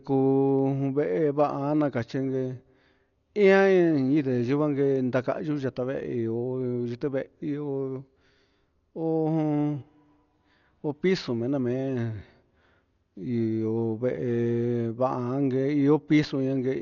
ndekun vee va'a kachenke ian iyen dijan vee ndakayu yatavee ho yitavee ihó, ho jun hom pizo enamen ihó vee va he ihó pizo un